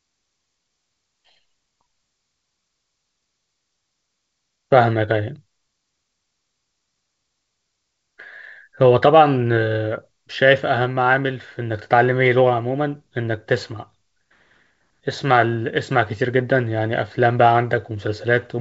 فاهمك أي هو طبعا آه، شايف أهم عامل في إنك تتعلم أي لغة عموما إنك تسمع اسمع ال- اسمع كتير جدا يعني أفلام بقى عندك ومسلسلات